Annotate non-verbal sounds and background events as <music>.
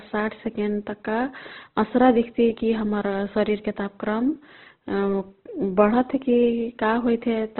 साठ सेकेन्ड तक्का अस्रा दिख्तीकी हम्मर शरीरके तापक्रम <hesitation> बढत् हे की का होइत्